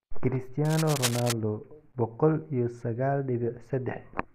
Cristiano Ronaldo boqool iyo sagaal dibic sedex